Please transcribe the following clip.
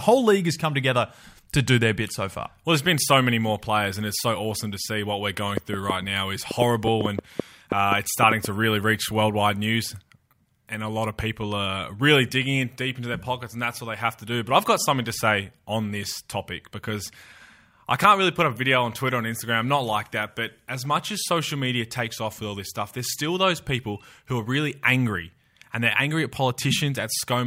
whole league has come together to do their bit so far. Well, there's been so many more players, and it's so awesome to see what we're going through right now is horrible and uh, it's starting to really reach worldwide news and a lot of people are really digging in deep into their pockets, and that's what they have to do. But I've got something to say on this topic because I can't really put a video on Twitter and Instagram, not like that. But as much as social media takes off with all this stuff, there's still those people who are really angry, and they're angry at politicians, at ScoMo,